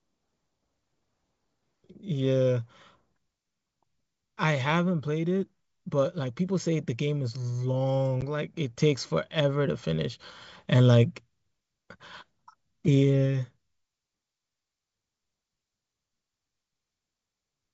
Yeah. I haven't played it, but like people say the game is long, like it takes forever to finish. And like yeah,